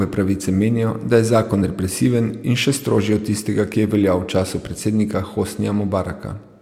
pravice menijo, da je zakon represiven in še strožji od tistega, ki je veljal v času predsednika Hosnija Mubaraka.